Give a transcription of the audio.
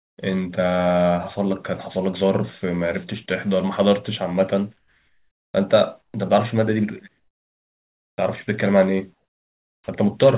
انت حصل لك كان حصل لك ظرف ما عرفتش تحضر ما حضرتش عامه فانت انت ما بتعرفش الماده دي بتقول ايه، ما بتعرفش بتتكلم عن ايه فانت مضطر